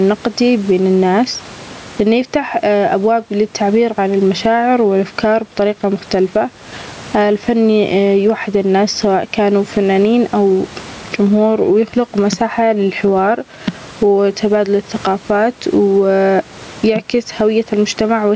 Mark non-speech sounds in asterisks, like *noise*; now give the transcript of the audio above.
النقدي بين الناس. إنه يفتح *hesitation* أبواب للتعبير عن المشاعر والأفكار بطريقة مختلفة. الفن يوحد الناس، سواء كانوا فنانين أو جمهور، ويخلق مساحة للحوار وتبادل الثقافات ويعكس هوية المجتمع